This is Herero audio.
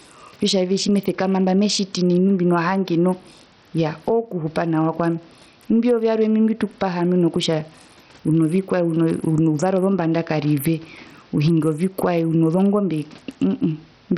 kutjavii tjimesekamamba metjiti nai nu mbino hange noho iyaa okuhupa nawa kwami imbio vyarwe mbi tupaha mbi nokutja uno vikwae uno uzara ozombanda karive uhinga ovikwae unozongombe uumuu imbio